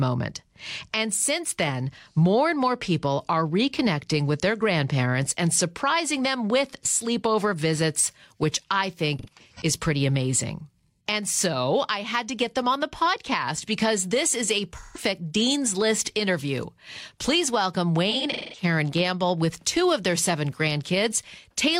moment. And since then, more and more people are reconnecting with their grandparents and surprising them with sleepover visits, which I think is pretty amazing. And so I had to get them on the podcast because this is a perfect Dean's List interview. Please welcome Wayne and Karen Gamble with two of their seven grandkids, Taylor